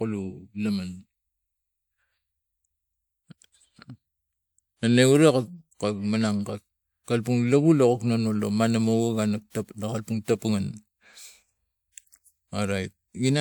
kolu laman na ne ura kominang lavu lo tapungan. Orait inang